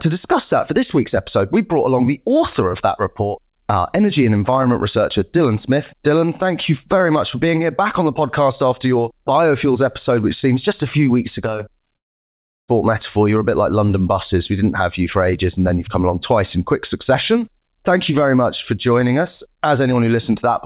to discuss that for this week's episode, we brought along the author of that report, our energy and environment researcher, Dillon Smith. Dillon, thank you very much for being here back on the podcast after your biofuels episode, which seems just a few weeks ago. transport metaphor, you're a bit like London buses. We didn't have you for ages, and then you've come along twice in quick succession. Thank you very much for joining us. As anyone who listened to that